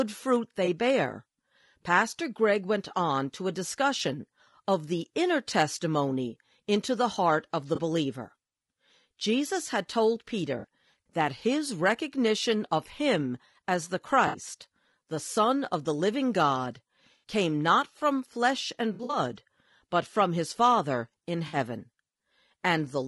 fruit they bear, Pastor Greg went on to a discussion of the inner testimony into the heart of the believer. Jesus had told Peter that his recognition of him as the Christ, the Son of the living God, came not from flesh and blood, but from his Father in heaven. And the